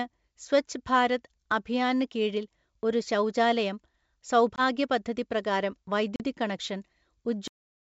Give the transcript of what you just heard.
സ്വച്ഛ് ഭാരത് അഭിയാന് കീഴില്‍ ഒരു ശൗചാലയം, സൗഭാഗ്യ പദ്ധതി പ്രകാരം വൈദ്യുതി കണക്ഷന്‍, ഉജ്ജ്വല പദ്ധതി